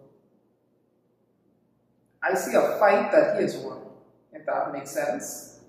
I see a fight that he has won, if that makes sense.